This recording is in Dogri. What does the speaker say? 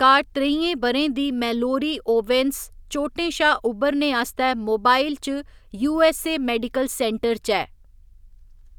शिकार त्रेइयें ब'रें दी मैलोरी ओवेन्स चोटें शा उबरने आस्तै मोबाइल च U. S. A. Medical Center च ऐ।